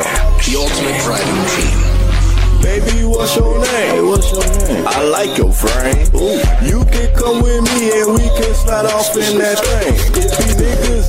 don't. The ultimate driving machine. Baby, what's your name? what's your name? I like your frame. Ooh. You can come with me and we can slide off in that thing. these niggas